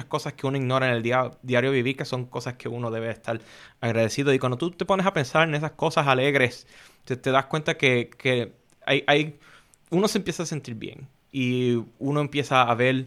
cosas que uno ignora en el día diario vivir que son cosas que uno debe estar agradecido. Y cuando tú te pones a pensar en esas cosas alegres, te, das cuenta que, que hay, hay, uno se empieza a sentir bien y uno empieza a ver